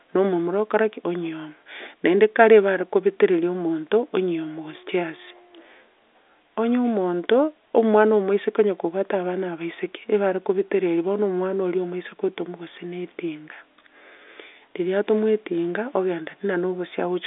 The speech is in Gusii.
Na omomura okora ki? Onyioma. Naende kare ebare kobeteria omonto, onyiomwa gosechi ase. Onya omonto, omwana ooiseke onya kobwate abana abaiseke, ebarekobetereri bono omwana oria omoiseke otomwa gose na etinga, riria atomwa etinga, ogenda buna na obosie agochia